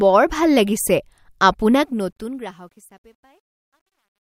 বৰ ভাল লাগিছে! আপোনাক নতুন গ্ৰাহক হিচাপে পাই আমি আনন্দিত